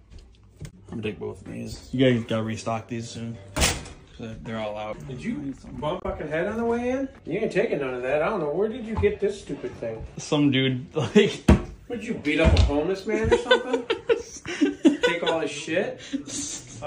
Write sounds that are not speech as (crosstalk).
I'm gonna take both of these. You guys gotta restock these soon. They're all out. Did you bump fucking head on the way in? You ain't taking none of that. I don't know. Where did you get this stupid thing? Some dude, (laughs) like... Would you beat up a homeless man or something? (laughs) Take all his shit? I